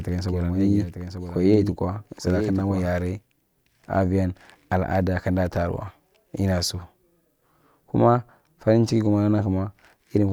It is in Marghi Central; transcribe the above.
ki laamwa yagian tukan saboda mi yikwa yen itikwa sura kandamwa yare avian alaada kanda’a taruwa ina so. Kuma farin chiki kuma wanang kuma